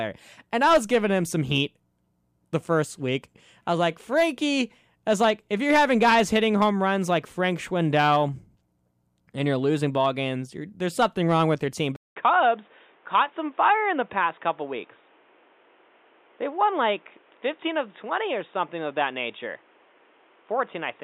player. And I was giving him some heat the first week. I was like, Frankie, as like if you're having guys hitting home runs like Frank Schwindel and you're losing ball games, there's something wrong with your team. But the Cubs caught some fire in the past couple weeks. They've won like 15 of 20 or something of that nature. 14, I think,